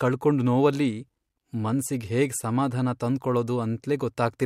ಕಳ್ಕೊಂಡ್ ನೋವಲ್ಲಿ ಮನ್ಸಿಗ್ ಹೇಗ್ ಸಮಾಧಾನ ತಂದ್ಕೊಳದು ಅಂತ್ಲೇ ಗೊತ್ತಾಗ್ತಿಲ್ಲ.